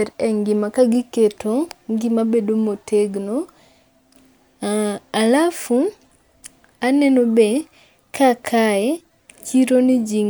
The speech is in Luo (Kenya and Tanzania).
e ngima ka giketo ngima bedo motegno. Alafu aneno be ka kae chironi ji